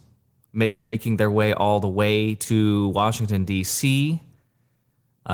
making their way all the way to Washington D.C.